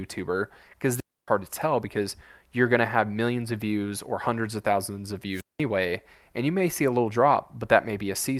YouTuber because hard to tell because you're going to have millions of views or hundreds of thousands of views anyway and you may see a little drop but that may be a seasonal